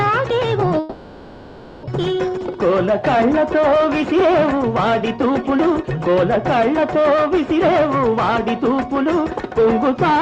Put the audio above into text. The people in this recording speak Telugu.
లాగేవో కౌగిలికి కోల కళ్ళతో విసిరేవు వాడి తూపులు కోల కళ్ళతో విసిరేవు వాడి తూపులు కొంగు